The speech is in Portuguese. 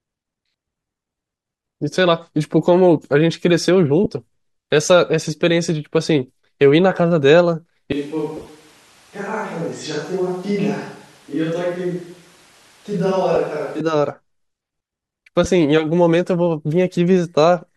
E sei lá, e, tipo, como a gente cresceu junto, essa, essa experiência de, tipo assim, eu ir na casa dela e, tipo, caraca, velho, você já tem uma filha. E eu tô aqui, que da hora, cara, que da hora. Tipo assim, em algum momento eu vou vir aqui visitar,